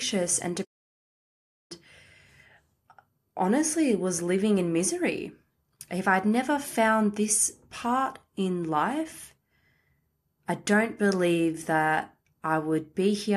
anxious and honestly was living in misery. If I'd never found this part in life, I don't believe that I would be